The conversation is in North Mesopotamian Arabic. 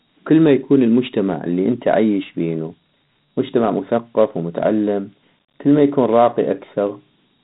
، وكلمايكون المجتمع الي انت عيش بينو مجتمع مثقف ومتعلم كلما يكون راقي اكثغ ،